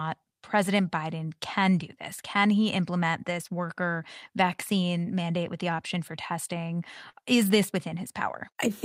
President Biden can do this? Can he implement this worker vaccine mandate with the option for testing? Is this within his power? I think